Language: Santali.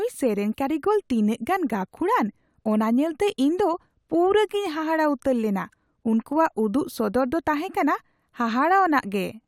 ᱥᱮᱨᱮᱧ ᱠᱟᱹᱨᱤᱜᱚᱞ ᱛᱤᱱᱟᱹᱜ ᱜᱟᱱ ᱜᱟᱹᱠᱷᱩᱲᱟᱱ ᱚᱱᱟ ᱧᱮᱞᱛᱮ ᱤᱧ ᱫᱚ ᱯᱩᱨᱟᱹᱜᱮᱧ ᱦᱟᱦᱟᱲᱟ ᱩᱛᱟᱹᱨ ᱞᱮᱱᱟ ᱾ ᱩᱝᱠᱩᱣᱟᱜ ᱩᱫᱩᱜ ᱥᱚᱫᱚᱨ ᱫᱚ ᱛᱟᱦᱮᱠᱟᱱᱟ ᱦᱟᱦᱟᱲᱟᱣᱟᱱᱟᱜ ᱜᱮ ᱾